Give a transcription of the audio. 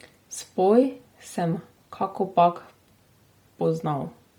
Spoj sem kakopak poznal.